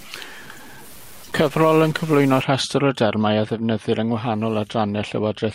Cyfrol yn cyflwyno rhestr o dermau a ddefnyddir yng ngwahanol adrannau llywodraeth